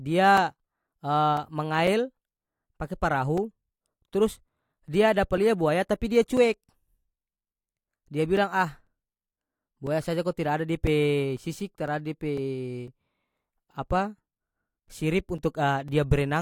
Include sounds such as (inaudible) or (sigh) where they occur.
dia (hesitation) mangael pake parahu trus dia dapa lia buaya tapi dia cuek dia bilang ah buaya saja ko tida ada dia pe sisik tarada dia pe apa sirip untuk (hesitation) dia berenang